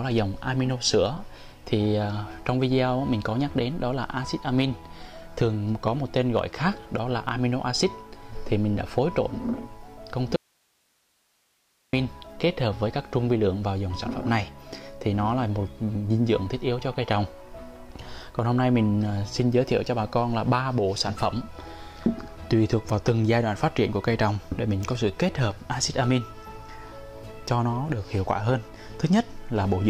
là dòng amino sữa thì uh, trong video mình có nhắc đến đó là axit amin thường có một tên gọi khác đó là amino acid thì mình đã phối trộn công thức amin kết hợp với các trung vi lượng vào dòng sản phẩm này thì nó là một dinh dưỡng thiết yếu cho cây trồng còn hôm nay mình à, xin giới thiệu cho bà con là ba bộ sản phẩm tùy thuộc vào từng giai đoạn phát triển của cây trồng để mình có sự kết hợp axit amin cho nó được hiệu quả hơn thứ nhất là bổ